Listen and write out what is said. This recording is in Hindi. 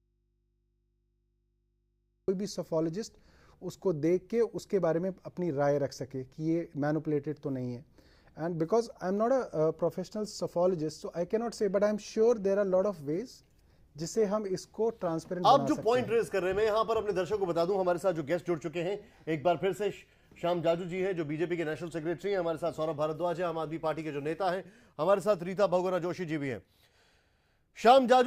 कोई भी सफोलॉजिस्ट उसको देख के उसके बारे में अपनी राय रख सके कि ये मैनुपुलेटेड तो नहीं है and because I am a, a uh, professional sophologist so i cannot से but I am sure there are lot of ways जिसे हम इसको ट्रांसपेरेंट आप जो पॉइंट रेज कर रहे हैं मैं यहाँ पर अपने दर्शकों को बता दूं हमारे साथ जो गेस्ट जुड़ चुके हैं एक बार फिर से श्याम जाजू जी हैं जो बीजेपी के नेशनल सेक्रेटरी हैं हमारे साथ सौरभ भारद्वाज है आम आदमी पार्टी के जो नेता है हमारे साथ रीता भगोरा जोशी जी भी है श्याम जाजू